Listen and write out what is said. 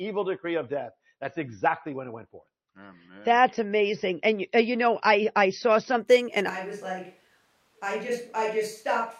evil decree of death. That's exactly when it went forth. Oh, That's amazing. And uh, you know, I I saw something and I was like, I just I just stopped